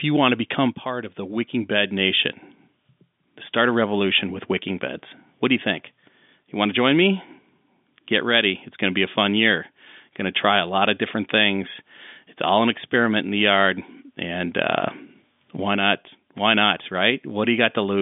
you want to become part of the Wicking Bed Nation. Start a revolution with wicking beds. What do you think? You want to join me? Get ready. It's going to be a fun year. Going to try a lot of different things. It's all an experiment in the yard. And uh, why not? Why not? Right? What do you got to